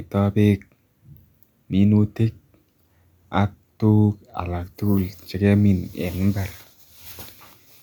beek minutik ak tuguk alak tugul che kemin en imbar.